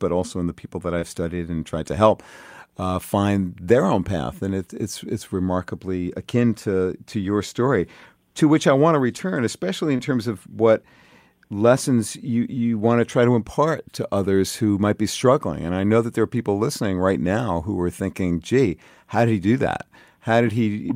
but also in the people that I've studied and tried to help. Uh, find their own path, and it, it's it's remarkably akin to to your story, to which I want to return, especially in terms of what lessons you you want to try to impart to others who might be struggling. And I know that there are people listening right now who are thinking, "Gee, how did he do that? How did he